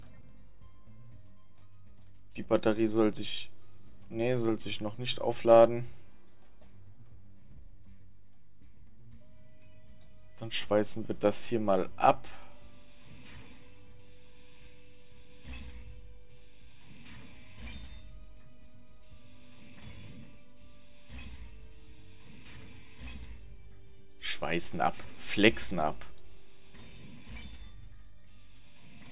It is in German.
Die Batterie soll sich... Nee, soll sich noch nicht aufladen. Dann schweißen wir das hier mal ab. Schweißen ab. Flexen ab.